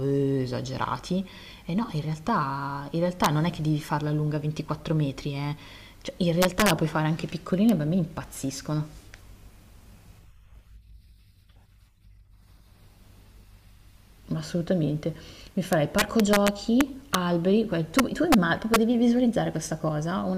"Eh, esagerati. E no, in realtà, in realtà non è che devi farla lunga 24 metri, eh. Cioè, in realtà la puoi fare anche piccolina e i bambini impazziscono. Ma assolutamente. Mi farei parco giochi, alberi, guai- tu, tu imma- proprio devi visualizzare questa cosa, una